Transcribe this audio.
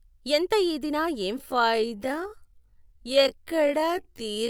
ఎంత ఈదినా ఏం ఫాయిదా, ఎక్కడా